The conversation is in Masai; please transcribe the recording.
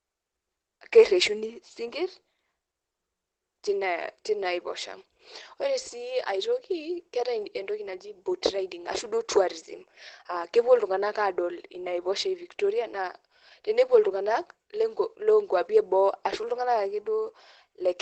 kereshuni isinkirr tina aiposhe ore sii aitokii keetai entoki naji boat riding arashuu duo tourism aa kepuo iltunganak aadol ina aiposha e Victoria naa tenepuo iltunganak loo nkuapi eboo arashu iltungak duo le